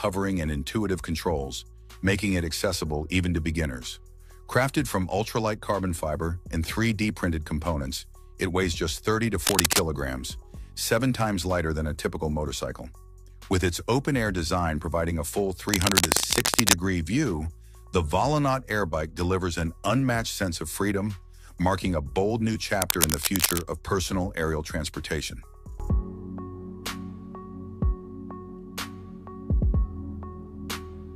hovering and intuitive controls, making it accessible even to beginners. Crafted from ultralight carbon fiber and 3D printed components, it weighs just 30 to 40 kilograms, seven times lighter than a typical motorcycle. With its open-air design providing a full 360-degree view, the Volonaut airbike delivers an unmatched sense of freedom, marking a bold new chapter in the future of personal aerial transportation.